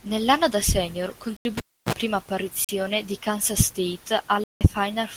Nell'anno da "senior" contribuì prima apparizione di Kansas State alle Final